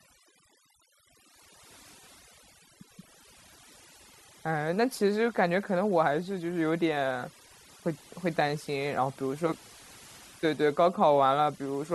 哎，那其实感觉可能我还是就是有点会会担心，然后比如说，对对，高考完了，比如说